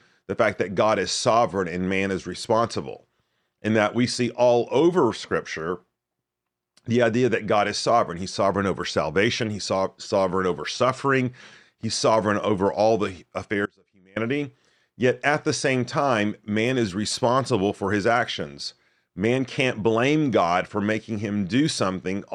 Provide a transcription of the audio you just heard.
the fact that God is sovereign and man is responsible. And that we see all over scripture the idea that God is sovereign. He's sovereign over salvation, he's so- sovereign over suffering, he's sovereign over all the affairs humanity. Yet at the same time, man is responsible for his actions. Man can't blame God for making him do something,